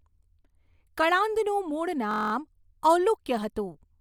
કણાંદનું મૂળ નામ ઔલુકય હતું.